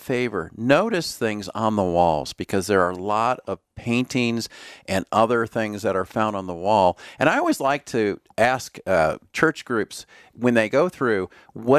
favor notice things on the walls because there are a lot of paintings and other things that are found on the wall. And I always like to ask uh, church groups when they go through, what